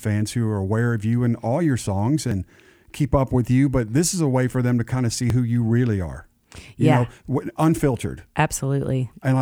fans who are aware of you and all your songs and keep up with you. But this is a way for them to kind of see who you really are. You yeah. Know, unfiltered. Absolutely. And I